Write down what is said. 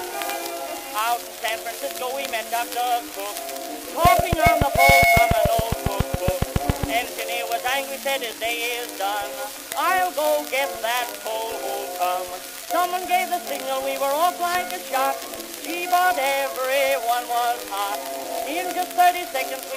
Out in San Francisco we met Dr. Cook talking on the pole from an old cookbook. Engineer was angry, said his day is done. I'll go if that pole will come. Someone gave the signal, we were off like a shot. She bought everyone was hot. In just 30 seconds, we